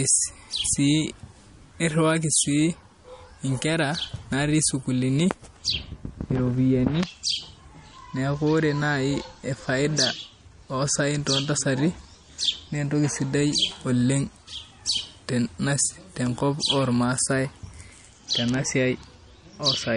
sii nirhiwaki sii inkera natii isukuilini iropiani niaku ore nai efaida osaen tontasati naa entoki sidai oleng tenkop olamaasai tena siai osaen